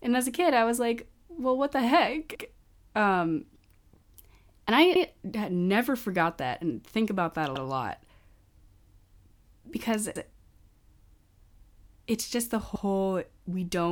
and as a kid i was like well what the heck um, and I never forgot that and think about that a lot because it's just the whole we don't